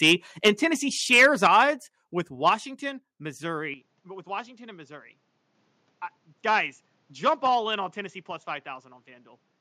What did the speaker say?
And Tennessee shares odds with Washington, Missouri, with Washington and Missouri. guys, jump all in on Tennessee plus 5,000 on FanDuel.